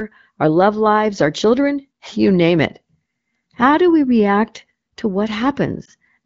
our love lives, our children, you name it. How do we react to what happens?